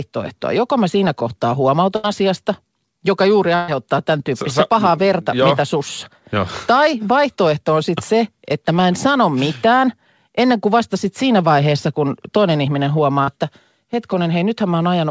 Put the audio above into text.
vaihtoehtoa. Joko mä siinä kohtaa huomautan asiasta, joka juuri aiheuttaa tämän tyyppistä sä, pahaa verta, jo. mitä sussa. Jo. Tai vaihtoehto on sitten se, että mä en sano mitään ennen kuin vasta sit siinä vaiheessa, kun toinen ihminen huomaa, että – hetkonen, hei nythän mä oon ajanut